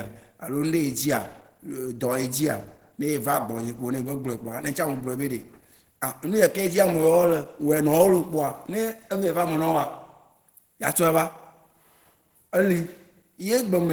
Alo nu ɖe edzia? Edɔ edzia? Ne eva gbɔ nye kpo ne egbe gblɔe kpo ne ntsã me gblɔ be ɖe, an enu yea yike dzi ame yawo le kpoa ne e vayi va eme na wòa, yea trɔ ava. E li ye egbe